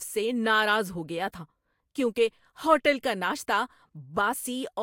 سے ناراض ہو گیا تھا کیونکہ ہوٹل کا ناشتہ باسی